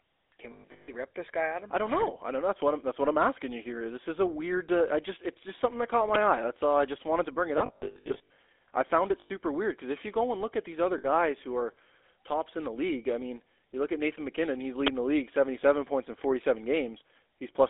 can we really rip this guy out of him? I don't know. I don't know. That's what I'm. That's what I'm asking you here. This is a weird. Uh, I just. It's just something that caught my eye. That's all. I just wanted to bring it up because it just. I found it super weird because if you go and look at these other guys who are tops in the league, I mean, you look at Nathan MacKinnon. He's leading the league, 77 points in 47 games. He's plus